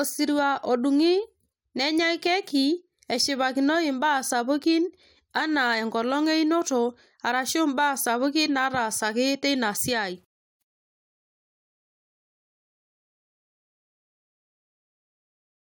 Osirua odungi nenyai keki eshipakinoi mbaa sapukin anaa enkolong einoto arashu mbaa sapukin naatasaki teina siai.